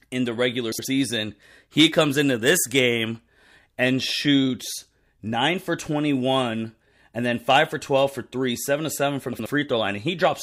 in the regular season, he comes into this game and shoots 9 for 21 and then 5 for 12 for 3, 7 to 7 from the free throw line and he drops